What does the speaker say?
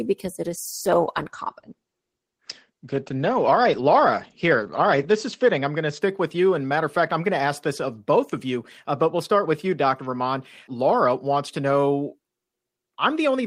because it is so uncommon. Good to know. All right, Laura here. All right, this is fitting. I'm going to stick with you. And matter of fact, I'm going to ask this of both of you, uh, but we'll start with you, Dr. Rahman. Laura wants to know I'm the only